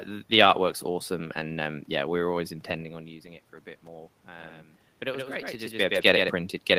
the the artwork's awesome, and um, yeah, we were always intending on using it for a bit more. Um, but it was great to just be able to get it printed, get